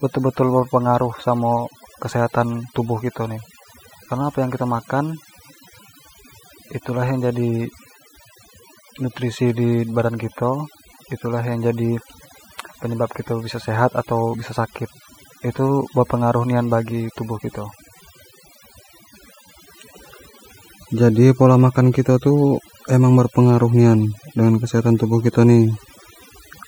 betul-betul berpengaruh samo kesehatan tubuh kito ni, kareno apo yang kito makan itu lah yang jadi nutrisi di badan kito, itulah yang menjadi penyebab kito biso sehat atau biso sakit, itu berpengaruh nian bagi tubuh kito jadi pola makan kito emang berpengaruh nian dengan kesehatan tubuh kito ni